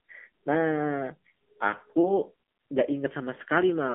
nah aku nggak inget sama sekali malah